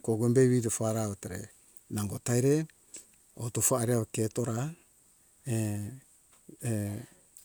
kogombe wijafara err nangotare otofare oketora err err